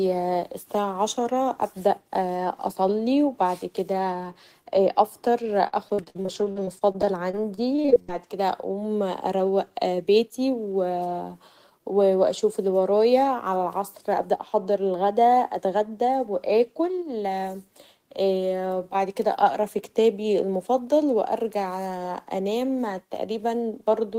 ساعه عشره أبدا اصلي و بعد كدا افطر و اخد مشروب مفضل عندي بعد كدا اقوم اروق بيتي و اشوف اللي ورايا علي العصر احضر الغدا و اتغدي واكل بعد كدا اقري في كتابي المفضل و ارجع انام تقريبا من